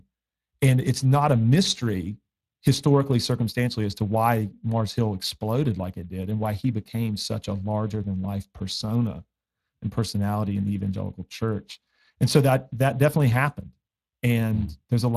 And it's not a mystery historically, circumstantially, as to why Mars Hill exploded like it did and why he became such a larger than life persona and personality in the evangelical church. And so that that definitely happened. And mm. there's a